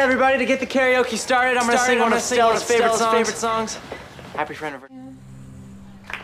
everybody, to get the karaoke started, I'm gonna sing one of Stella's favorite songs, Happy Friend of Her.